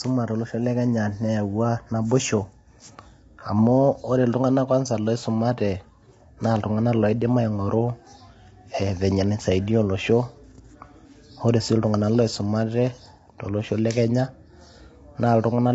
to losho le kenya neyawua naboisho amuu ore iltung'anak CS[kwanza]CS loisumate naa iltung'anak loidim aing'oru CS[venye]CS naisaidia olosho ore sii iltung'anak loisumate to losho le kenya na iltung'anak